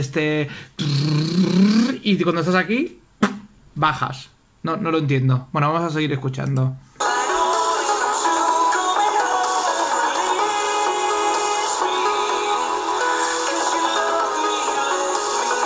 este. Y cuando estás aquí, bajas. No, no lo entiendo. Bueno, vamos a seguir escuchando.